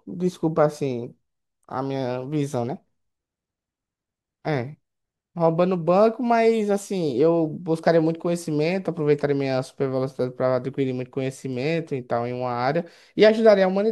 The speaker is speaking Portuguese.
Desculpa, assim, a minha visão, né? É. roubando banco, mas assim, eu buscaria muito conhecimento, aproveitaria minha super velocidade para adquirir muito conhecimento e tal em uma área e ajudaria a humanidade